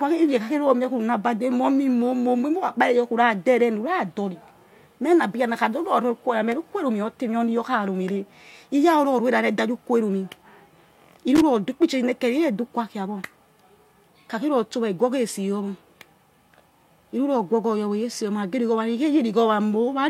ivia ekhakhe ruromie khu na gbade mummy moh moh moh emirakpkhe your khu rade erea who ra dori meh na bi your anana akhada ru nor kuo yq meg uku erumi or ti meh o ni kha rumi re iya ruruorue ra re de ayukherumi heru rou de ukpi change nor khere i du kumi akhiawo he kha khe ru ro tso wa he ghoghi ese yor he ru ro guogho yoiro he khe re irigho